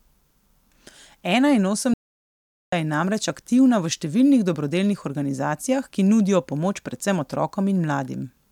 Enainosemdesetletnica je namreč aktivna v številnih dobrodelnih organizacijah, ki nudijo pomoč predvsem otrokom in mladim.